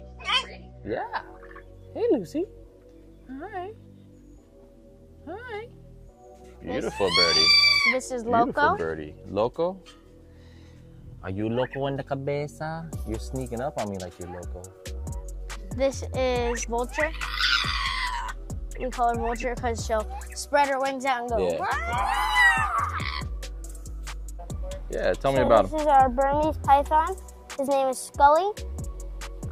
Yeah. Hey, Lucy. Hi, hi. Beautiful this, birdie. This is Beautiful birdie. Loco? Are you loco in the cabeza? You're sneaking up on me like you're loco. This is Vulture. We call her Vulture because she'll spread her wings out and go. Yeah. Yeah, tell so me about this him. This is our Burmese python. His name is Scully.